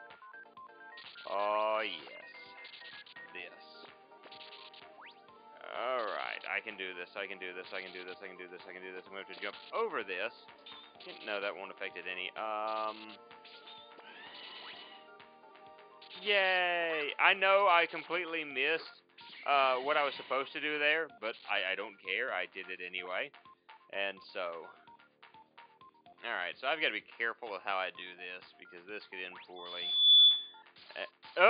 Oh, yes. This. Alright, I can do this, I can do this, I can do this, I can do this, I can do this. I'm going to have to jump over this. No, that won't affect it any. Um... Yay! I know I completely missed uh, what I was supposed to do there, but I, I don't care. I did it anyway. And so... Alright, so I've got to be careful of how I do this, because this could end poorly. Uh,